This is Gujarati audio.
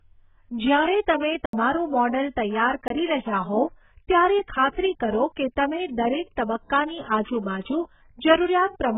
જ્યારે તમે તમારું મૉડલ તૈયાર કરી રહ્યા હોવ ત્યારે ખાતરી કરો કે તમે દરેક તબક્કાની આજુબાજુ જરૂરિયાત